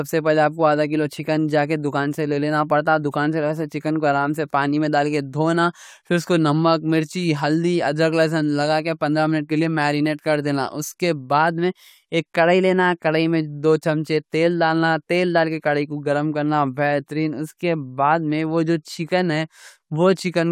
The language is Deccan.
سے پہلے آپ کو آدھا کیلو چکن جا کے دکان سے لے لینا پڑتا۔ چکن کو آرام سے پانی میں ڈال کے دھونا، پھر اس کو نمک، مرچی، ہلدی، ادرک، لیسن لگا کے پندرہ منٹ کے لیے میرینیٹ کر دینا۔ اس کے بعد میں ایک کڑاہی لینا، کڑاہی میں دو چمچے تیل ڈالنا، تیل ڈال کے کڑاہی کو گرم کرنا، بہترین۔ اس کے بعد میں وہ جو چکن ہے وہ چکن